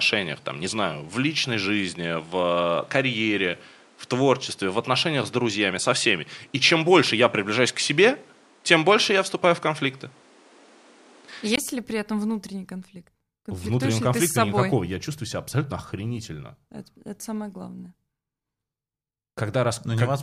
отношениях, там, не знаю, в личной жизни, в а, карьере, в творчестве, в отношениях с друзьями, со всеми. И чем больше я приближаюсь к себе, тем больше я вступаю в конфликты. Есть ли при этом внутренний конфликт? Внутреннего конфликта никакого. Я чувствую себя абсолютно охренительно. Это, это самое главное когда раз... Ну, как...